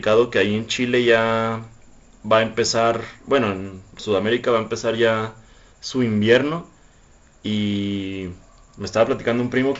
platicado que ahí en Chile ya va a empezar, bueno, en Sudamérica va a empezar ya su invierno y me estaba platicando un primo